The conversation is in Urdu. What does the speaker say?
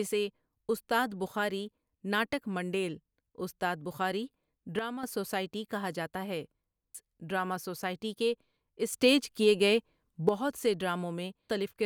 جسے استاد بخاری ناٹک منڈیل استاد بخاری ڈرامہ سوسائٹی کہا جاتا ہے اس ڈرامہ سوسائٹی کے اسٹیج کیے گئے بہت سے ڈراموں میں مختلف